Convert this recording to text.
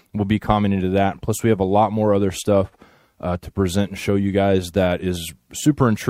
We'll be commenting to that. Plus, we have a lot more other stuff uh, to present and show you guys that is super